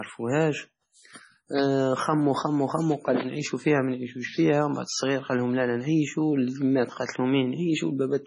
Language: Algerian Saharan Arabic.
مايعرفوهاش خمو خمو خمو قال نعيشو فيها مانعيشوش فيها ومنبعد الصغير قالهم لالا نعيشو واليمات قاتلهم ايه نعيشو والبابات